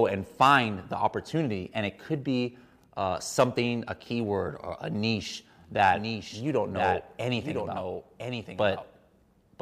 and find the opportunity, and it could be uh, something, a keyword, or a niche that you don't know anything about. But